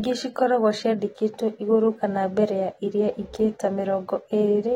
cikoragwo ciandĩkĩtwe igurũ kana mbere ya iria ingĩ ta igana rĩa mĩrongo ĩrĩ